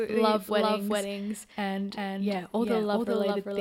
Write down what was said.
Absolutely love weddings and yeah, all the love